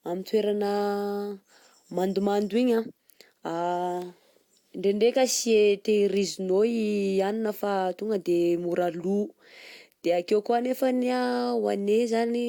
amin'ny toerana mandomando igny a ndrendreka tsy hay tehirizinao i hanina fa tonga de mora lo, de akeo koà nefany an hoane zany